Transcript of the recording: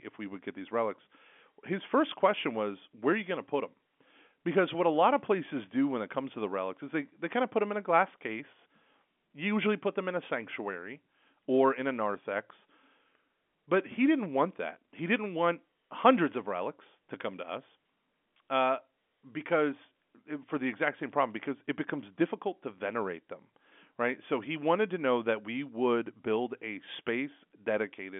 if we would get these relics, his first question was, "Where are you going to put them?" Because what a lot of places do when it comes to the relics is they they kind of put them in a glass case, usually put them in a sanctuary or in a narthex. But he didn't want that. He didn't want hundreds of relics to come to us uh, because eh, for the exact same problem because it becomes difficult to venerate them right? So he wanted to know that we would build a space dedicated